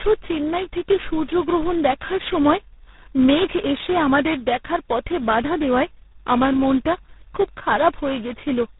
চেন্নাই থেকে সূর্যগ্রহণ দেখার সময় মেঘ এসে আমাদের দেখার পথে বাধা দেওয়ায় আমার মনটা খুব খারাপ হয়ে গেছিল।